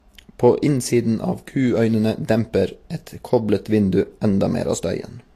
På innsiden av kuøynene demper et koblet vindu enda mer av støyen.